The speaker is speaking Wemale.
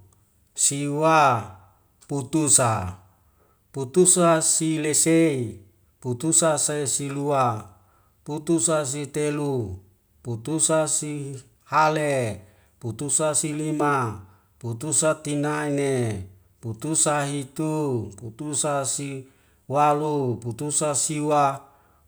siwa, putu sa, putusa silesei, putusa sai silua, putusa si telu, putusa si hale, putusa si lima, putusa tinaene, putusa hitu, putusa si walu, putusa siwa,